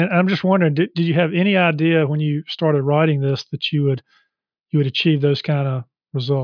I'm just wondering, did, did you have any idea when you started writing this that you would you would achieve those kind of